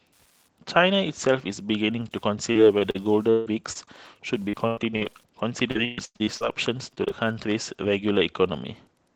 China itself is beginning to consider whether Golden Weeks should be continued considering its disruptions to the country's regular economy